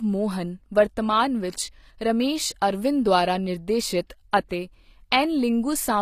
ਮੋਹਨ ਵਰਤਮਾਨ ਵਿੱਚ ਰਮੇਸ਼ ਅਰਵਿੰਦ ਦੁਆਰਾ ਨਿਰਦੇਸ਼ਿਤ ਅਤੇ ਐੱਨ ਲਿੰਗੁਸਾਮੀ